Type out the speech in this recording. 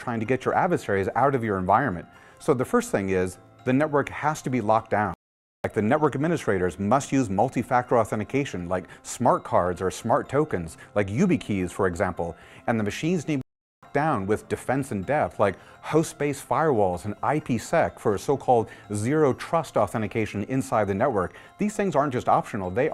trying to get your adversaries out of your environment. So the first thing is the network has to be locked down. Like the network administrators must use multi-factor authentication like smart cards or smart tokens, like YubiKeys for example, and the machines need to down with defense in depth like host-based firewalls and IPsec for so-called zero trust authentication inside the network. These things aren't just optional, they